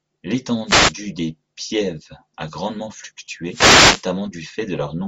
L'étendue des pièves a grandement fluctué, notamment du fait de leur